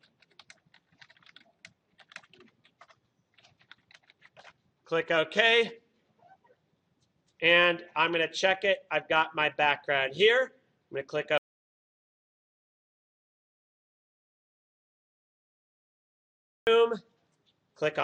Click OK. And I'm going to check it. I've got my background here. I'm going to click room, click